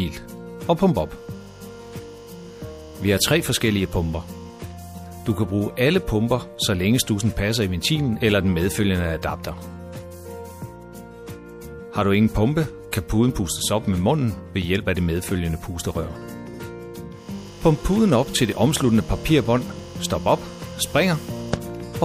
Og pump op. Vi har tre forskellige pumper. Du kan bruge alle pumper, så længe stussen passer i ventilen eller den medfølgende adapter. Har du ingen pumpe, kan puden pustes op med munden ved hjælp af det medfølgende pusterør. Pump puden op til det omsluttende papirbånd, stop op, springer og